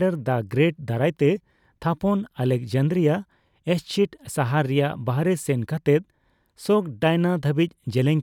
ᱫᱟ Great ᱫᱟᱨᱟᱭᱛᱮ ᱛᱷᱟᱯᱚᱱ Alexandria Eschate ᱥᱟᱦᱟᱨ ᱨᱮᱭᱟᱜ ᱵᱟᱦᱨᱮ ᱥᱮᱱ ᱠᱟᱛᱮᱫ ᱥᱚᱜᱽᱰᱟᱭᱟᱱᱟ ᱫᱷᱟᱹᱵᱤᱡ ᱡᱮᱞᱮᱧ